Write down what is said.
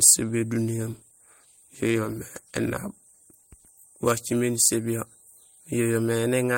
nisébiyé duniya yo yoomé énaab; wa cimé ni sébiyo, yo yoomé éni